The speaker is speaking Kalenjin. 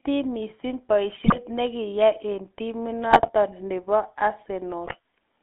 missing'poishet nekiyai eng timit notok nebo Arsenal